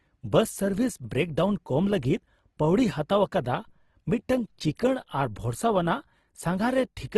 ᱵᱟᱥ service break down ᱠᱚᱢ ᱞᱟᱹᱜᱤᱫ ᱯᱟᱣᱲᱤᱭ ᱦᱟᱛᱟᱣ ᱟᱠᱟᱫᱟ, ᱢᱤᱫᱴᱟᱝ ᱪᱤᱠᱟᱹᱲ ᱟᱨ ᱵᱷᱚᱨᱥᱟᱣᱟᱱᱟᱜ ᱥᱟᱸᱜᱷᱟᱨᱮ ᱴᱷᱤᱠᱟᱹᱱ